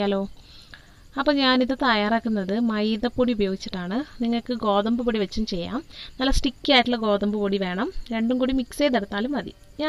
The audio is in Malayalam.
നോക്കിയാലോ അപ്പോൾ ഞാനിത് തയ്യാറാക്കുന്നത് മൈദപ്പൊടി ഉപയോഗിച്ചിട്ടാണ് നിങ്ങൾക്ക് ഗോതമ്പ് പൊടി വെച്ചും ചെയ്യാം നല്ല സ്റ്റിക്കി ആയിട്ടുള്ള ഗോതമ്പ് പൊടി വേണം രണ്ടും കൂടി മിക്സ് ചെയ്തെടുത്താലും മതി